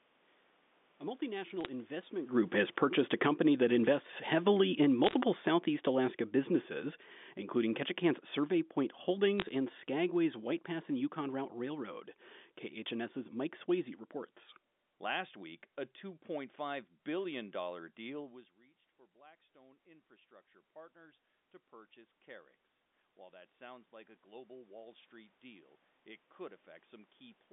A multinational investment group has purchased a company that invests heavily in multiple Southeast Alaska businesses, including Ketchikan's Survey Point Holdings and Skagway's White Pass and Yukon Route Railroad. KHNS's Mike Swasey reports. Last week, a $2.5 billion deal was reached for Blackstone Infrastructure Partners to purchase Carrix. While that sounds like a global Wall Street deal, it could affect some key